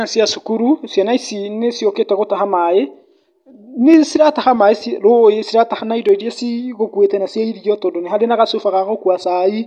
cia cukuru , ciana ici nĩ ciũkĩte gũtaha maaĩ, nĩ cirataha maaĩ rũĩ, cirataha na indo iria cigũkuĩte nacio irio, tondũ nĩ harĩ na gacuba ga gũkua cai,